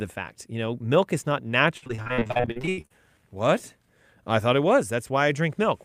the fact. You know, milk is not naturally high in vitamin D. What? I thought it was. That's why I drink milk.